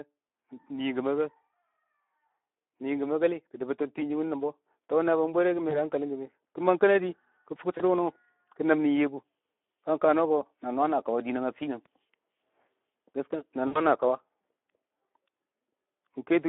ɪng nii kimə ka, ɪng nɪ kimə ka lɪ, kɪ dʊbʊtɔ dɪ tɪ ɪng shɪn wɪ nɪmbɔ, kɪm nabɪyang bʊrɛ kɪ kimə, kɪ mang kɛnɛdɪ, kɪ fʊk shɪdɔ wʊnɪ wɔ, kɪ mab nɪ ɪng Yebu, ka ɪng ka nɔ kɔ, na nwam nwam kawa dinəng a finəng na nwa kawa. Mɪ kɛtʊ